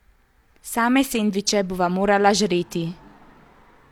Same sendviče bova morala žreti.